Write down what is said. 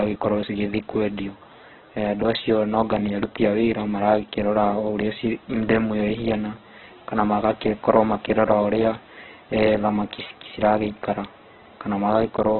cigagĩkorwo cigĩthiĩ kwendio. Andũ acio noanga aruti a wĩra marakĩrora ũrĩa ndemu ĩyo ĩkĩhana kana magagĩkorwo makĩrora ũrĩa thamaki ciragĩikara kana magagĩkorwo